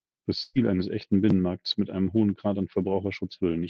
Das Ziel eines echten Binnenmarkts mit einem hohen Grad an Verbraucherschutz würde nicht